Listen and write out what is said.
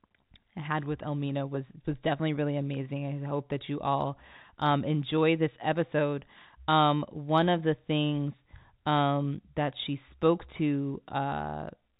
I had with Elmina was was definitely really amazing. I hope that you all um, enjoy this episode. Um, one of the things um, that she spoke to uh,